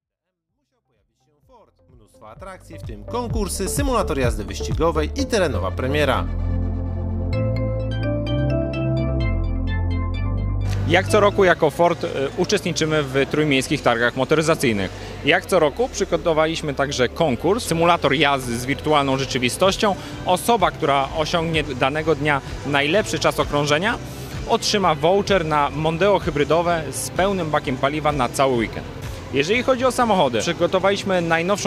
3TM musiał pojawić się Ford, mnóstwo atrakcji, w tym konkursy, symulator jazdy wyścigowej i terenowa premiera. Jak co roku jako Ford e, uczestniczymy w trójmiejskich targach motoryzacyjnych. Jak co roku przygotowaliśmy także konkurs, symulator jazdy z wirtualną rzeczywistością. Osoba, która osiągnie danego dnia najlepszy czas okrążenia otrzyma voucher na Mondeo hybrydowe z pełnym bakiem paliwa na cały weekend. Jeżeli chodzi o samochody, przygotowaliśmy najnowszą